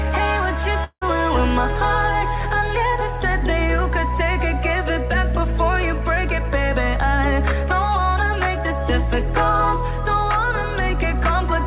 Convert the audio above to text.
my heart